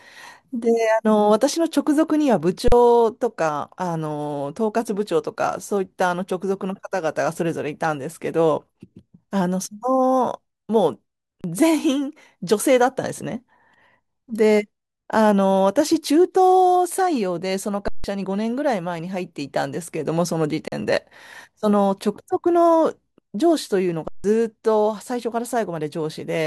で、あの、私の直属には部長とか、あの、統括部長とか、そういったあの直属の方々がそれぞれいたんですけど、あの、その、もう全員女性だったんですね。で、あの、私、中途採用で、その会社に5年ぐらい前に入っていたんですけれども、その時点で。その直属の上司というのがずっと最初から最後まで上司で、